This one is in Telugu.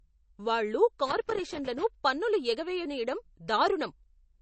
వాళ్ళు కార్పొరేషన్లను పన్నులు ఎగవేయనీయడం దారుణం.